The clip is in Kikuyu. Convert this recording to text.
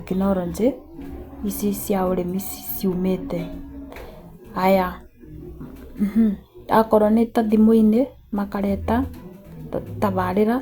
tekinoronjĩ ici cia ũrĩmi ciumĩte. Haya akorwo nĩ ta thimũ-inĩ makareta tabarĩra